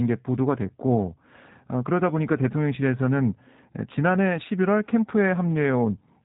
게 보도가 됐고 어, 그러다 보니까 대통령실에서는 지난해 11월 캠프에 합류해온